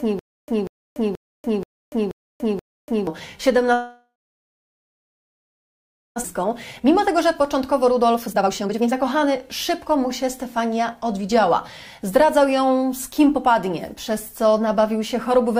17-letnią belgijską. Mimo tego, że początkowo Rudolf zdawał się być w niej zakochany, szybko mu się Stefania Stefania odwiedziała. Zdradzał ją z kim popadnie, przez co nabawił się chorób